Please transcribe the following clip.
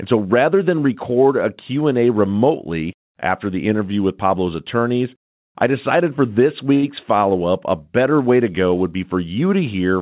And so rather than record a Q&A remotely after the interview with Pablo's attorneys, I decided for this week's follow up, a better way to go would be for you to hear